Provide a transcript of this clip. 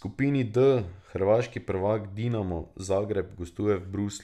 skupini D hrvaški prvak Dinamo Zagreb gostuje v Bruslju.